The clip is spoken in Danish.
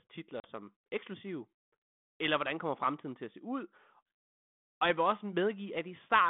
titler som eksklusive? Eller hvordan kommer fremtiden til at se ud? Og jeg vil også medgive, at i starten,